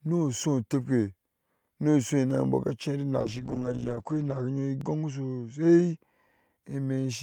nusuh tekpe nusuh nayin bou ka cheran enak shi goŋ sosai imɛ shi